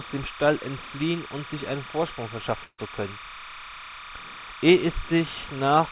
dem Stall entfliehen und sich einen Vorsprung verschaffen zu können. E ist sich nach